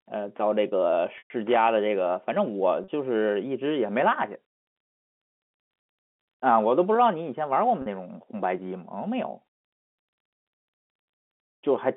呃到这个世嘉的这个，反正我就是一直也没落下啊，我都不知道你以前玩过我们那种红白机吗？哦没有，就还